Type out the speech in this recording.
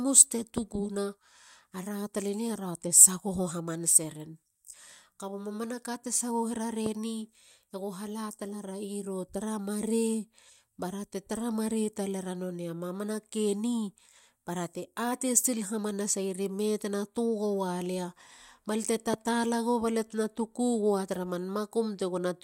tsimus te butuna. gaba mamana ka te sagoherareni e go hala tala ra i ra a tara marei talara mamana ke ni bara te atei sil hamanaseier i me tena lu gowa lia. balte tatala go balia tena tuku gowa tara man makum togo na